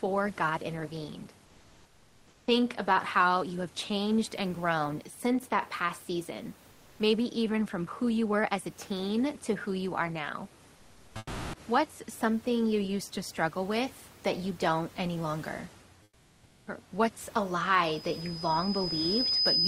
before God intervened? Think about how you have changed and grown since that past season, maybe even from who you were as a teen to who you are now. What's something you used to struggle with that you don't any longer? What's a lie that you long believed but you don't